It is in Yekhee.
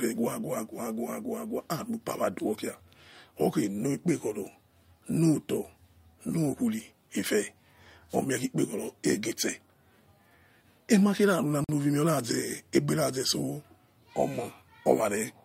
re ghua ghua ghin ove kha oze lo kpeghoro goto yo khuwioi omie ekpeghoro aige itse a makha gaira runa levbe khoza so lo omo oware